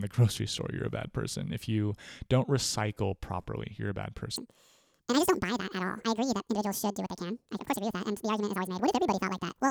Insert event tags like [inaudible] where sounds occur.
the [laughs] grocery store, you're a bad person. If you don't recycle properly, you're a bad person. And I just don't buy that at all. I agree that individuals should do what they can. I of course agree with that. And the argument is always made, what if everybody thought like that? Well,